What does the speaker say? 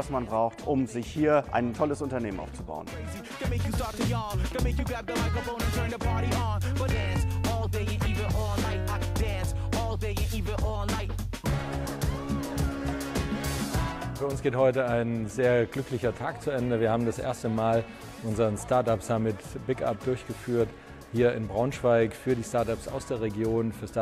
was man braucht, um sich hier ein tolles Unternehmen aufzubauen. Für uns geht heute ein sehr glücklicher Tag zu Ende. Wir haben das erste Mal unseren Startup Summit Big Up durchgeführt hier in Braunschweig für die Startups aus der Region, für